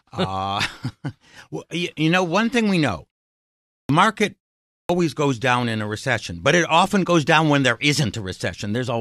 uh, you know, one thing we know market always goes down in a recession, but it often goes down when there isn't a recession. There's a